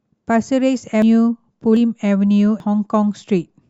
Pasir Ris Avenue Bulim Avenue Hongkong Street